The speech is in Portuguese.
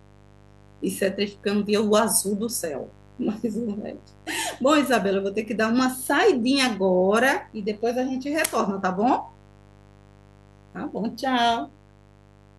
Isso é triste, porque eu não via o azul do céu. Mas o resto. Bom, Isabela, eu vou ter que dar uma saidinha agora e depois a gente retorna, tá bom? Tá bom, tchau.